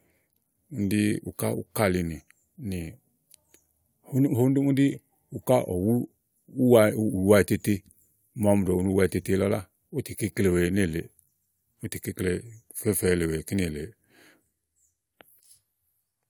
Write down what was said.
úni ɖí úkàlinì nì úni ɖí uká ɔwú úwa ù wa ètè te. màa ɔmi ɖo ni ù wa ètete lɔ lá, ówò tè kè ikle wèe nélèeè, ówò tè ikle fɛ́fɛɛ le wèe kínì èleè.